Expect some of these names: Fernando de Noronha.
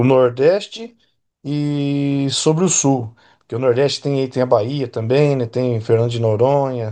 Nordeste e sobre o Sul, porque o Nordeste tem, tem a Bahia também, né, tem Fernando de Noronha,